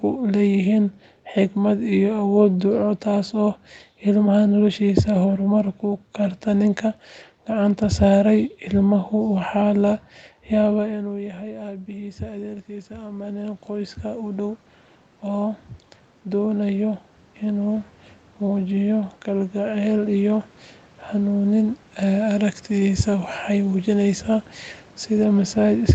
leeyihiin xikmad iyo awood duco taasoo ilmaha noloshiisa horumarin karta ninka gacanta saaray ilmaha waxa laga yaabaa inuu yahay aabihii adeerkii ama nin qoyska u dhow oo doonaya inuu muujiyo kalgacal iyo hanuunin aragtidaasi waxay muujinaysaa sida